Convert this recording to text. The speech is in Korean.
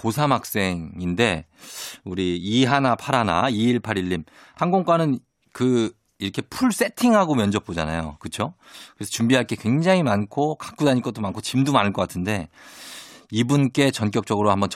학생인데 우리 2181, 라 2181님 항공과는 그 이렇게 풀 세팅하고 면접 보잖아요. 그쵸 그래서 준비할 게 굉장히 많고 갖고 다닐 것도 많고 짐도 많을 것 같은데 이분께 전격적으로 한번